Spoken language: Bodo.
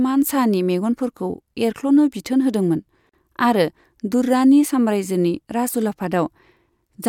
जामान शाहनि मेगनफोरखौ एरख्ल'नो बिथोन होदोंमोन, आरो दुर्रानी साम्रायजोनि राजउलाफादाव